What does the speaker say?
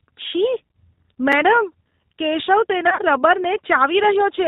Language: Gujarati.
છી! મેડમ, કેશવ તેના રબરને ચાવી રહ્યો છે.